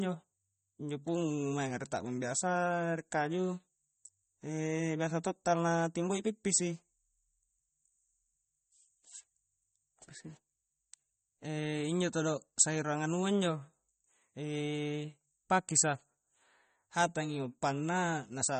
injo, injo pun nu maenga ri ta'bang biasaa rie kaju biasa to tala na timboi pippisi injo todo sayuran anua injo pakis a hatangi uppanna na